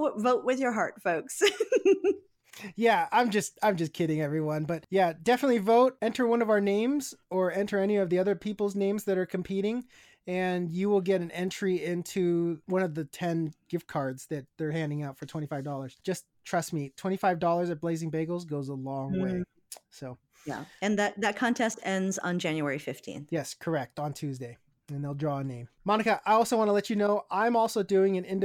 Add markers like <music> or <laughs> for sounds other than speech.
vote with your heart, folks. <laughs> yeah, I'm just I'm just kidding, everyone. But yeah, definitely vote. Enter one of our names or enter any of the other people's names that are competing, and you will get an entry into one of the ten gift cards that they're handing out for twenty five dollars. Just trust me, twenty five dollars at Blazing Bagels goes a long mm. way. So yeah. And that, that contest ends on January 15th. Yes, correct. On Tuesday and they'll draw a name. Monica, I also want to let you know I'm also doing an